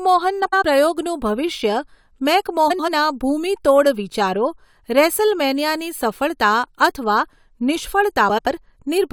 મેકમોહનના પ્રયોગનું ભવિષ્ય મેકમોહનના ભૂમિતોડ વિચારો, રેસલમેનિયાની સફળતા અથવા નિષ્ફળતા પર નિર્ભર